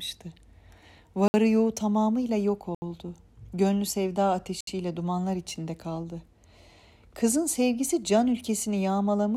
atmıştı. Varı yoğu tamamıyla yok oldu. Gönlü sevda ateşiyle dumanlar içinde kaldı. Kızın sevgisi can ülkesini yağmalamış,